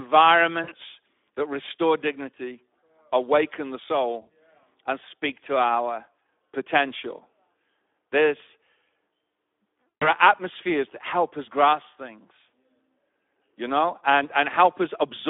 environments that restore dignity, awaken the soul, and speak to our potential. There's, are atmospheres that help us grasp things, you know, and, and help us